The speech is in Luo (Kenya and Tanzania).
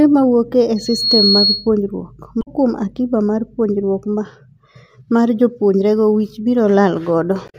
mawuok e systems mag puonjruok kuom akiba mar puonjruok mar jopuonjre go wich biro lal godo.